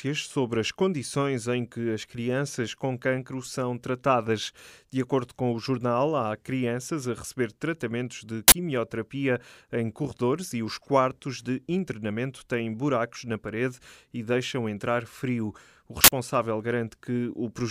sobre as condições em que as crianças com cancro são tratadas. De acordo com o jornal, há crianças a receber tratamentos de quimioterapia em corredores e os quartos de internamento têm buracos na parede e deixam entrar frio. O responsável garante que o